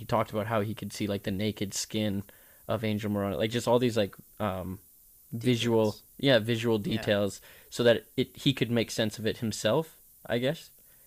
talked about how he could see like the naked skin of Angel Moroni, like just all these like um, visual, yeah, visual details, yeah. so that it he could make sense of it himself, I guess,